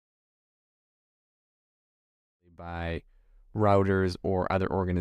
um, were selected essentially by Reuters or other